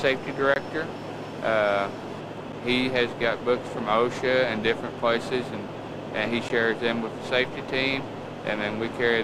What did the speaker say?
safety director. Uh, he has got books from OSHA and different places, and, and he shares them with the safety team, and then we carry